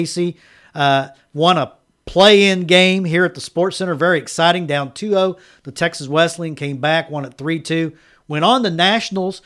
uh, won a play in game here at the Sports Center. Very exciting, down 2 0. The Texas Wesleyan came back, won at 3 2. Went on the Nationals